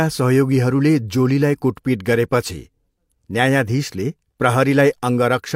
सहयोगीहरूले जोलीलाई कुटपिट गरेपछि न्यायाधीशले प्रहरीलाई अङ्गरक्षक